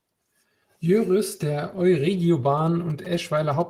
Jöris" der Euregiobahn und "Eschweiler Hbf"